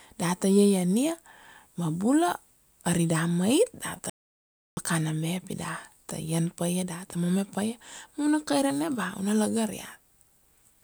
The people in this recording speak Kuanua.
dat ta iaian nia, ba bula ari da mait dat ta pakana me pi dat ta ian pa dat ta mome pa ia, una kairana ba una lagar iat,